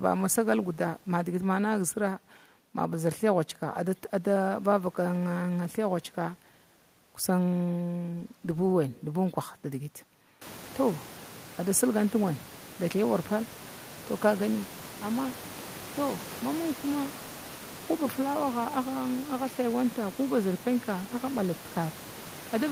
masagl guda madigit ma nag zəra kiiya gucika kusan dubu klunch digina adda silgant wanir dakiya war pal, to maming kuma kuba flawaga athywanta zərpinta a balit tikar,